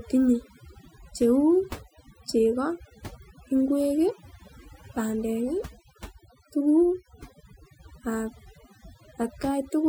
chetinye kou chego, ingwek , pandek tukuk ab atgai tukuk